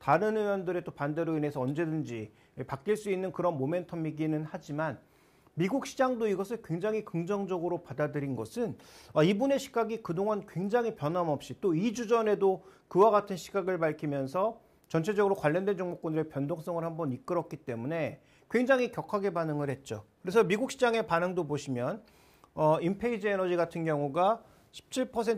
다른 의원들의 또 반대로 인해서 언제든지 바뀔 수 있는 그런 모멘텀이기는 하지만 미국 시장도 이것을 굉장히 긍정적으로 받아들인 것은 어, 이분의 시각이 그동안 굉장히 변함없이 또 2주 전에도 그와 같은 시각을 밝히면서 전체적으로 관련된 종목군들의 변동성을 한번 이끌었기 때문에 굉장히 격하게 반응을 했죠. 그래서 미국 시장의 반응도 보시면 어, 인페이지 에너지 같은 경우가 17%